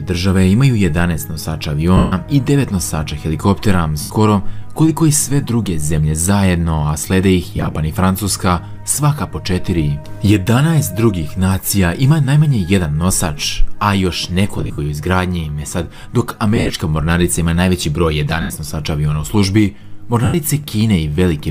države imaju 11 nosača aviona i 9 nosača helikoptera, skoro koliko i sve druge zemlje zajedno, a slede ih Japan i Francuska, svaka po četiri. 11 drugih nacija ima najmanje jedan nosač, a još nekoliko je u izgradnji. E sad, dok američka mornarica ima najveći broj 11 nosača aviona u službi, mornarice Kine i Velike